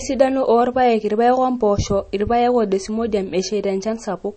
esidano oopaek, irpaek ompoosho, irpaek o desmodium esheita enchan sapuk.